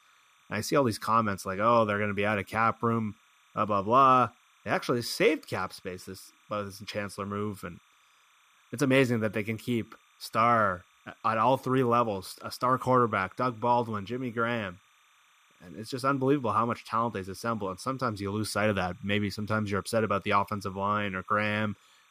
And I see all these comments like, oh, they're going to be out of cap room, blah, blah, blah. They actually saved cap space this by this Chancellor move, and it's amazing that they can keep star at all three levels, a star quarterback, Doug Baldwin, Jimmy Graham. And it's just unbelievable how much talent they have assembled. And sometimes you lose sight of that. Maybe sometimes you're upset about the offensive line or Graham's